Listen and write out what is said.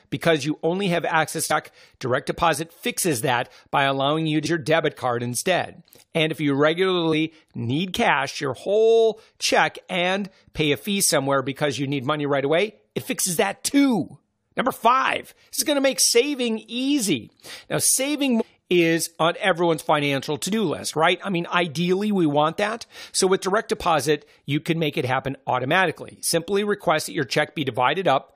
because you only have access check, direct deposit fixes that by allowing you to your debit card instead. And if you regularly need cash, your whole check, and pay a fee somewhere because you need money right away, it fixes that too. Number five, this is going to make saving easy. Now, saving is on everyone's financial to do list, right? I mean, ideally, we want that. So with direct deposit, you can make it happen automatically. Simply request that your check be divided up